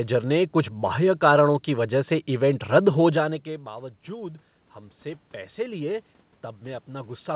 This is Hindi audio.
मैनेजर ने कुछ बाह्य कारणों की वजह से इवेंट रद्द हो जाने के बावजूद हम से पैसे लिए तब मैं अपना गुस्सा